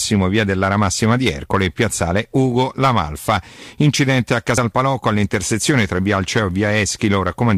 Massimo, via del dell'area massima di Ercole e piazzale Ugo Lamalfa. Incidente a Casal Palocco all'intersezione tra via Alceo e via Eschilo. Raccomandiamo